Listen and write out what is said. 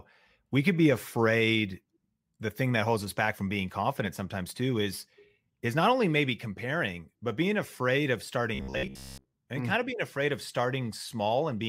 we could be afraid. The thing that holds us back from being confident sometimes too is is not only maybe comparing, but being afraid of starting late and mm. kind of being afraid of starting small and